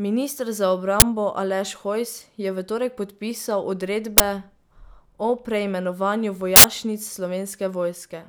Minister za obrambo Aleš Hojs je v torek podpisal odredbe o preimenovanju vojašnic Slovenske vojske.